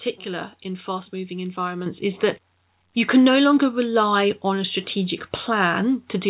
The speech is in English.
particular in fast moving environments is that you can no longer rely on a strategic plan to do